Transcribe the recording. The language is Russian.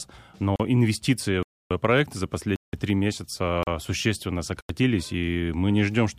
но инвестиции в новые проекты за последние три месяца существенно сократились, и мы не ждем, что